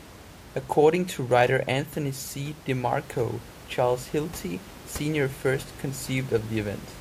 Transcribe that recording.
According to writer Anthony C. DiMarco, Charles Hilty, Senior first conceived of the event.